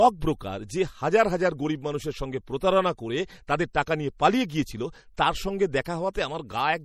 stockbroker, যে হাজার হাজার গরীব মানুষের সঙ্গে প্রতারণা করে তাদের টাকা নিয়ে পালিয়ে গিয়েছিল, তার সঙ্গে দেখা হওয়াতে আমার গা